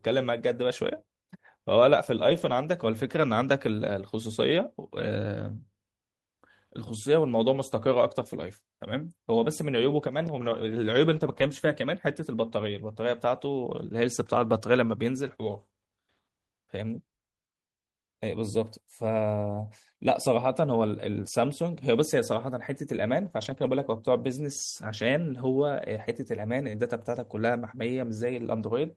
اتكلم معاك جد بقى شويه فهو لا في الايفون عندك هو الفكره ان عندك ال- الخصوصيه آه، الخصوصيه والموضوع مستقر اكتر في الايفون تمام هو بس من عيوبه كمان هو من العيوب انت ما بتتكلمش فيها كمان حته البطاريه البطاريه بتاعته الهيلث بتاع البطاريه لما بينزل حوار فاهمني اي بالظبط ف لا صراحة هو ال- السامسونج هي بس هي صراحة حتة الأمان فعشان كده بقول لك هو بتوع بيزنس عشان هو آه، حتة الأمان الداتا بتاعتك كلها محمية مش زي الأندرويد